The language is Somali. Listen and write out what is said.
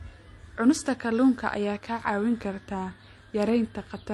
Cunista kalluunka ayaa kaa caawin karta yaraynta khatarta